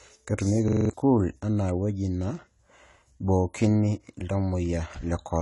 Keitumiaki sukul enaa ewueji naibookini iltamuoyia le